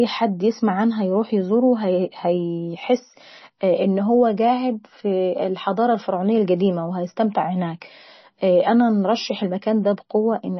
حد يسمع عنها يروح ايزوره وعيحس انه هو قاعد في الحضارة الفرعونية القديمة وهيستمتع هناك. انا نرشح المكان دا بقوة ان